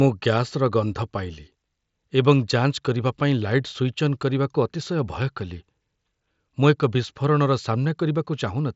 ମୁଁ ଗ୍ୟାସ୍‌ର ଗନ୍ଧ ପାଇଲି ଏବଂ ଯାଞ୍ଚ କରିବା ପାଇଁ ଲାଇଟ୍ ସୁଇଚ୍ ଅନ୍ କରିବାକୁ ଅତିଶୟ ଭୟ କଲି। ମୁଁ ଏକ ବିସ୍ଫୋରଣର ସାମ୍ନା କରିବାକୁ ଚାହୁଁ